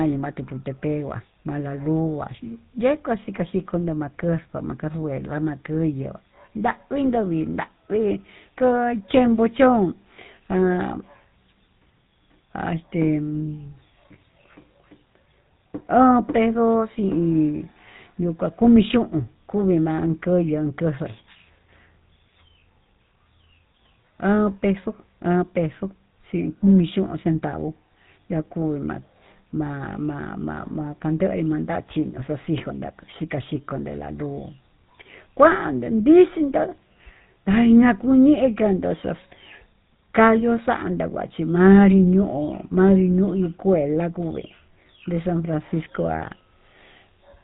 iama'a tututepec huá malaluá chí yeko, xhikaxhi kundema'a kuuxu ma'a casuela ma'a kuu yuu há ndavii ndavii ndavii, ko'o chempo chón ha ha este ho'o pendo xhii kuka kumi chún kumin kuan koyo'ó koxo'o ha peso ha peso xhin uun millon nda'u makuna ma'a ma'a ma'a kandonre mata chino'o xaxhikona xhikaxiko nde la luu, kuande ndixindó ha ñakuñe kanda xo'ó kanyuu xa'a nde kuachí manrí iñuu manri nu escuela kue de san francisco ha